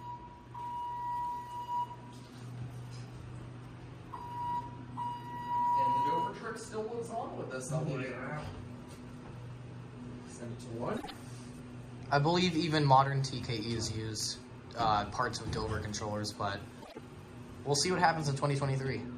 And the Dover trick still lives on with this elevator. Send it to one. I believe even modern TKEs use uh, parts of Dover controllers, but we'll see what happens in 2023.